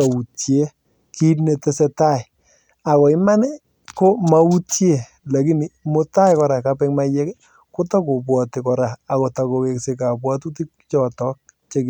koutyen kiit netesetai, ako iman ii komoutyen lagini mutai kora kobek maywek ii kotakobwati kora ak kotokowekse kobwatutik choton